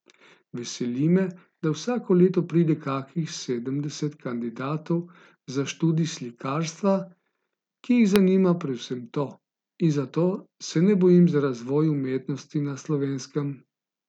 Veseli me, da vsako leto pride kakih sedemdeset kandidatov za študij slikarstva, ki jih zanima predvsem to, in zato se ne bojim za razvoj umetnosti na Slovenskem.